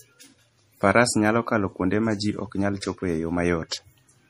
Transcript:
Faras nyalo kalo kuonde ma ji ok nyal chopoe e yo mayot.